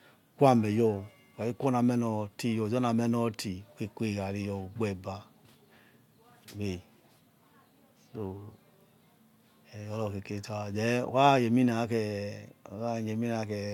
quaneyor who khekhegor yor onor nime oti ukha ke zenor name oti ugui garri your who gbe eba then ukaye minakhe yemimakhe